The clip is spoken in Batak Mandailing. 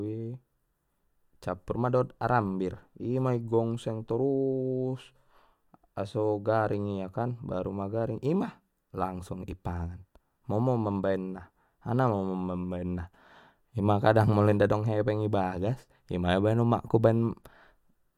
i cappur ma dot arambir ima i gongseng torus aso garing ia kan baru ma garing ima langsung i pangan momo mambaen na ana momo mambaen na ima kadang molo inda dong hepeng i bagas ima baen umakku baen